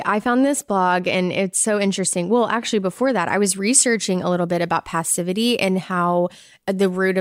I found this blog and it's so interesting. Well, actually, before that, I was researching a little bit about passivity and how uh, the root